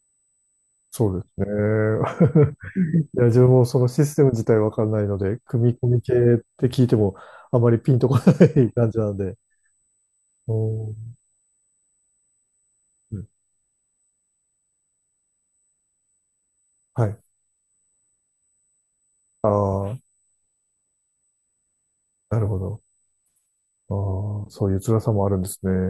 そうですね。いや、自分もそのシステム自体わかんないので、組み込み系って聞いてもあまりピンとこない感じなんで。おーうんはい。ああ、なるほど。ああ、そういう辛さもあるんですね。